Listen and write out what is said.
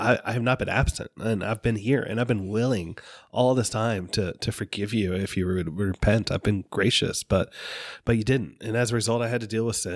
I, have not been absent, and I've been here, and I've been willing all this time to to forgive you if you would repent. I've been gracious, but but you didn't, and as a result, I had to deal with sin.